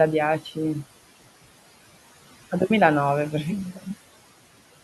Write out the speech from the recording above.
2010, al 2009 perfetto.